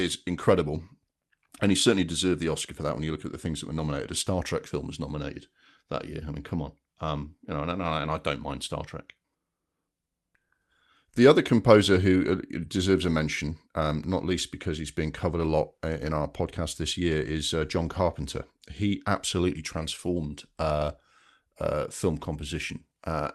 is incredible, and he certainly deserved the Oscar for that. When you look at the things that were nominated, a Star Trek film was nominated that year. I mean, come on, um, you know, and, and, I, and I don't mind Star Trek, the other composer who uh, deserves a mention, um, not least because he's been covered a lot uh, in our podcast this year, is uh, John Carpenter. He absolutely transformed uh, uh, film composition. Uh,